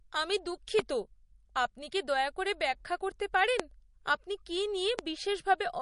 আমি দুঃখিত। আপনি কি দয়া করে ব্যাখ্যা করতে পারেন আপনি কী নিয়ে বিশেষভাবে